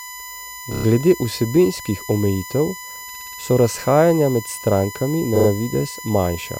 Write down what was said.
Glede vsebinskih omejitev so razhajanja med strankami na videz manjša.